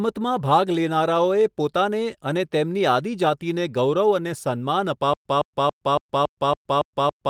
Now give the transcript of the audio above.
રમતમાં ભાગ લેનારાઓએ પોતાને અને તેમની આદિજાતિને ગૌરવ અને સન્માન અપાવવાનાં